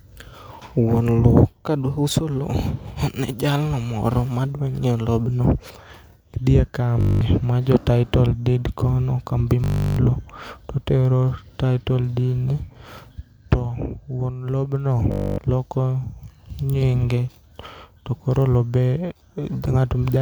Wuon loo kadwa uso loo ne jalno moro madwanyieo lobno odhie kambi mar jo tittle deed kono kambi joloo totero tittle deed To wuon lobno loko nyinge to koro lobe